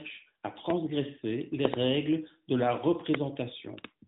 à transgresser les règles de la représentation.